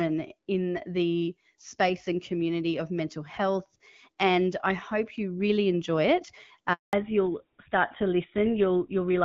women in the space and community of mental health. And I hope you really enjoy it. Uh, as you'll start to listen, you'll you'll realize